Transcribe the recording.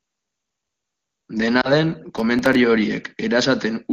Dena den, komentario horiek erasaten